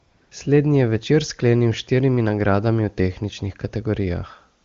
Slednji je večer sklenil s štirimi nagradami v tehničnih kategorijah.